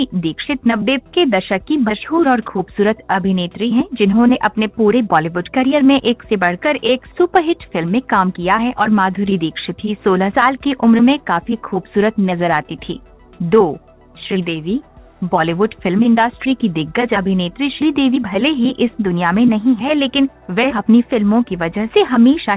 दीक्षित नब्बे के दशक की मशहूर और खूबसूरत अभिनेत्री हैं जिन्होंने अपने पूरे बॉलीवुड करियर में एक से बढ़कर एक सुपरहिट फिल्म में काम किया है और माधुरी दीक्षित ही 16 साल की उम्र में काफी खूबसूरत नजर आती थी दो श्रीदेवी बॉलीवुड फिल्म इंडस्ट्री की दिग्गज अभिनेत्री श्रीदेवी भले ही इस दुनिया में नहीं है लेकिन वह अपनी फिल्मों की वजह से हमेशा